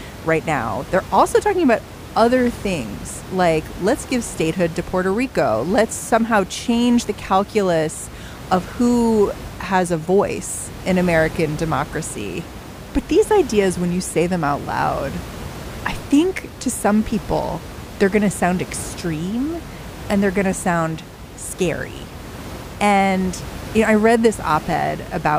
right now, they're also talking about other things like let's give statehood to Puerto Rico, let's somehow change the calculus of who has a voice in American democracy. But these ideas, when you say them out loud, I think to some people, they're going to sound extreme and they're going to sound scary. And you know, I read this op ed about